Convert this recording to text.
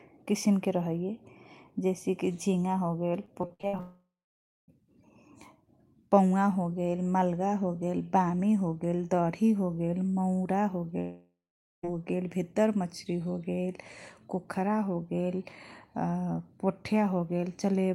किसिमके रहइये जैसेकी झिङगा होगेल, पाठिया पौवा होगेल, मलगा होगेल, बामी हागेल, दर्ही होगेल, मौरा होगेल, होगेल, भित्र मछरी होगेल, कोखरा होगेल, पोठिया होगेल, चलेवा